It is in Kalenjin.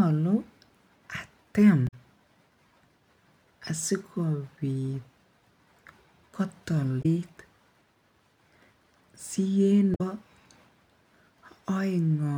atem sisibkobit kotoltolit sien nebaaeng